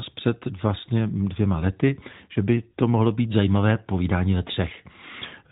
před vlastně dvěma lety, že by to mohlo být zajímavé povídání ve třech.